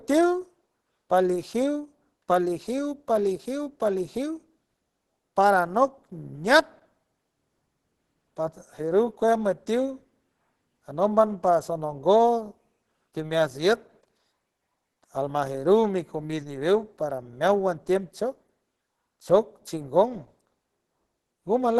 atiul, palejiu, palejiu, palejiu, palejiu para not ñat, pat jeru cuat mitiu anompa sanangó timiasiet almajeru mi cu vi video para miahualt tiem shock, shock chingón gumalap